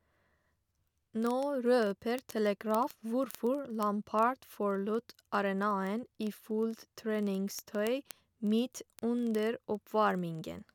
Nå røper Telegraph hvorfor Lampard forlot arenaen i fullt treningstøy midt under oppvarmingen.